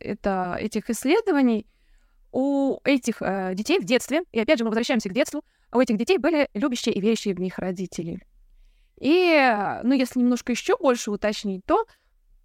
это этих исследований у этих детей в детстве, и опять же мы возвращаемся к детству, у этих детей были любящие и верящие в них родители. И, ну, если немножко еще больше уточнить, то,